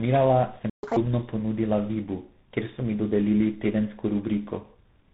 diplomirala, sem kolumno ponudila Vibu, kjer so mi dodelili tedensko rubriko.